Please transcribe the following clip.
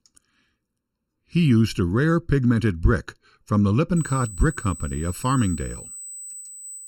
He used a rare pigmented brick from the Lippincott Brick Company of Farmingdale.